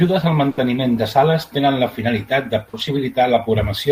ajudes al manteniment de sales tenen la finalitat de possibilitar la programació